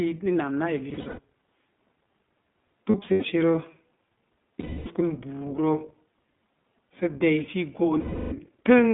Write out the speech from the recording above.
ii nauna elirə, tuksəsirə, toskən buugrə sə dei i go'on təən,